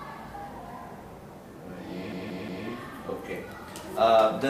okay. Uh, the